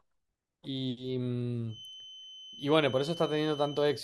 y... mm, Y bueno, por eso está teniendo tanto